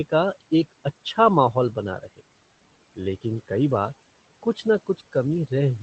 का एक अच्छा माहौल बना रहे, लेकिन कई बार कुछ न कुछ कमी रह